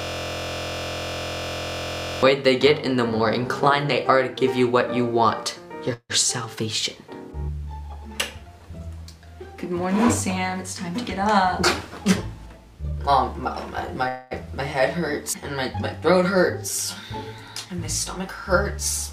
annoyed they get and the more inclined they are to give you what you want. Your salvation. Good morning, Sam. It's time to get up. Mom, um, my, my, my head hurts and my, my throat hurts and my stomach hurts.